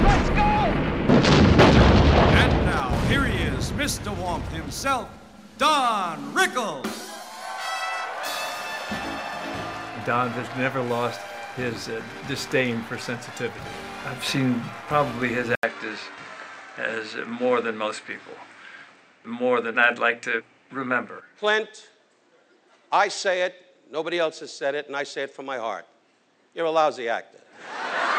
Let's go! And now, here he is, Mr. Warmth himself, Don Rickles! Don has never lost his uh, disdain for sensitivity. I've seen probably his act as, as uh, more than most people, more than I'd like to remember. Clint, I say it, Nobody else has said it, and I say it from my heart. You're a lousy actor.